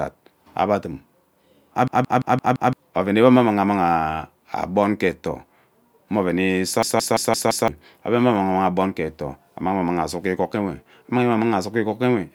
ebe adum ebe oven ewema ammang agbon ge etor ebe adum ebe ebe ammang agbon ke tor ammang me azug ge atr